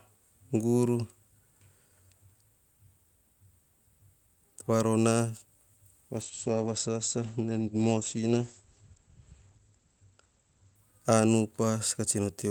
gur, varona, va sosua va sasa, na en mosina, an upas katsi no te